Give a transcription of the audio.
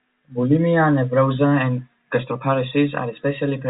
Bulimia nervosa and gastroparesis are especially